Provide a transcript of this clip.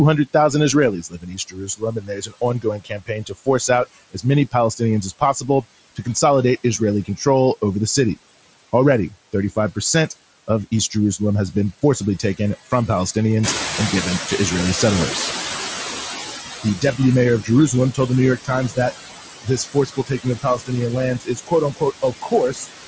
200,000 Israelis live in East Jerusalem, and there's an ongoing campaign to force out as many Palestinians as possible to consolidate Israeli control over the city. Already, 35% of East Jerusalem has been forcibly taken from Palestinians and given to Israeli settlers. The deputy mayor of Jerusalem told the New York Times that this forcible taking of Palestinian lands is, quote unquote, of course,